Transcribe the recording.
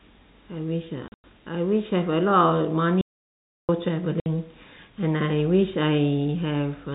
I wish I wish I have a lot of money go travelling and I wish I have